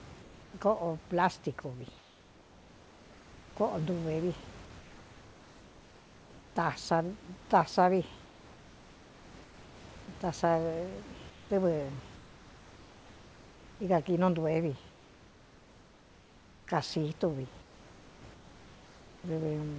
kóꞌo plasticu vi koꞌō ntuvē vi ta sa vi taadɨvɨ ikākinu nduve vi kasīí túvi dɨ